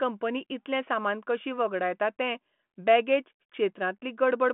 company इतलें सामान कशी वगडायता तें बॅगेज क्षेत्रांतली गडबड